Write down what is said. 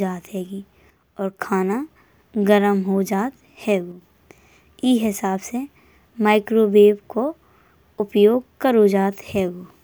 जात हैंगे और खाना गरम हो जात हैंगो। ई हिसाब से माइक्रोवेव को उपयोग करौ जात हैंगो।